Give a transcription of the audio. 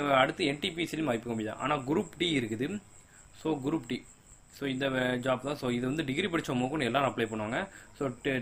நீங்கள் அடுத்து என்டிபிசிலையும் வாய்ப்பு கம்மி தான் ஆனால் குரூப் டி இருக்குது ஸோ குரூப் டி ஸோ இந்த ஜாப் uh, தான் ஸோ இது வந்து டிகிரி படித்தவங்களுக்கும் எல்லோரும் அப்ளை பண்ணுவாங்க ஸோ